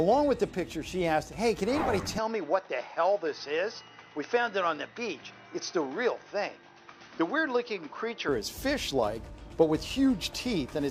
Along with the picture, she asked, hey, can anybody tell me what the hell this is? We found it on the beach. It's the real thing. The weird looking creature is fish-like, but with huge teeth and